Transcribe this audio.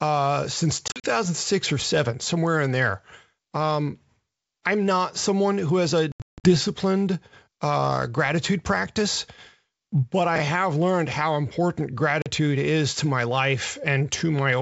uh, since 2006 or seven, somewhere in there. Um, I'm not someone who has a disciplined uh, gratitude practice but I have learned how important gratitude is to my life and to my